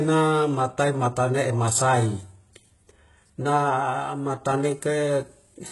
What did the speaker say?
na matai matane emasai na matane ke eat